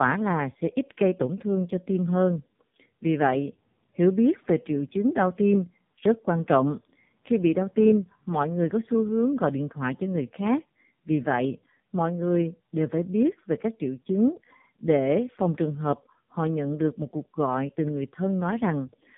quả là sẽ ít gây tổn thương cho tim hơn. Vì vậy, hiểu biết về triệu chứng đau tim rất quan trọng khi bị đau tim, mọi người có xu hướng gọi điện thoại cho người khác. Vì vậy, mọi người đều phải biết về các triệu chứng để phòng trường hợp họ nhận được một cuộc gọi từ người thân nói rằng